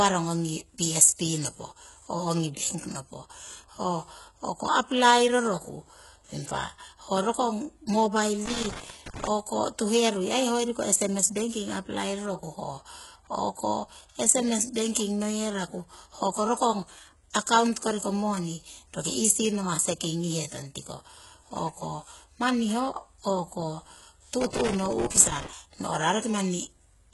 tawarong ongi bsp nopo oo ongi bank nopo. Hoko apply apply roroku impa ho rokong mobile yii o'ko tuherui hoyori ko sms banking ngeyeraku hoko rokong account koriko moni noki easy ngawah sekingihetong tiko manni ho o'ko tu'tu'no u'kisa no'ra roki manni